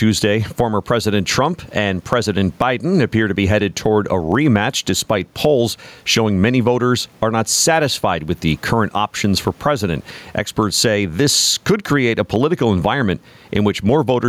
Tuesday. Former President Trump and President Biden appear to be headed toward a rematch, despite polls showing many voters are not satisfied with the current options for president. Experts say this could create a political environment in which more voters